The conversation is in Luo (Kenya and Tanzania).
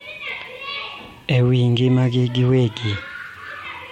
E wi ngimagi giwegi.